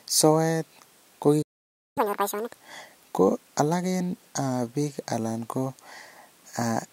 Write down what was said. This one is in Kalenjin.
soet ko kigonyor boisionik ko alak en biik alan ko